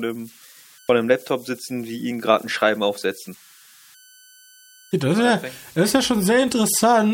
einem, vor einem Laptop sitzen, wie ihnen gerade ein Schreiben aufsetzen. Das ist, ja, das ist, ja, schon sehr interessant,